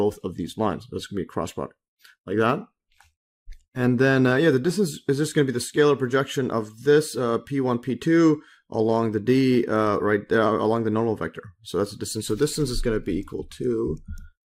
both of these lines. That's going to be a cross product like that. And then, uh, yeah, the distance is just going to be the scalar projection of this uh, p1, p2 along the d, uh, right there, uh, along the normal vector. So that's the distance. So distance is going to be equal to,